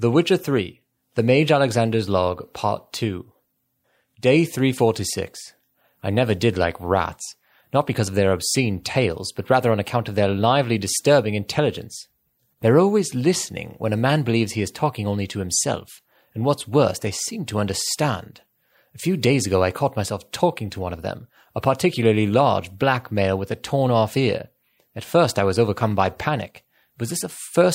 The Witcher 3 The Mage Alexander's Log Part 2 Day 346 I never did like rats, not because of their obscene tails, but rather on account of their lively, disturbing intelligence. They're always listening when a man believes he is talking only to himself, and what's worse, they seem to understand. A few days ago, I caught myself talking to one of them, a particularly large black male with a torn off ear. At first, I was overcome by panic. Was this a first